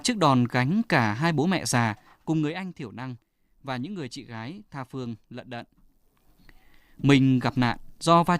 chiếc đòn gánh cả hai bố mẹ già cùng người anh thiểu năng và những người chị gái tha phương lận đận. Mình gặp nạn do va